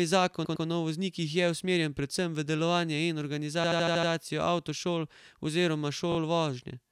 zakon o voznikih je usmerjen predvsem v delovanje in organizacijo avtošol oz šol vožnje.